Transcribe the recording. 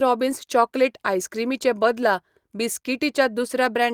Robbins chocolate आयसक्रीमी चे बदला बिस्कीटी च्या दुसऱ्या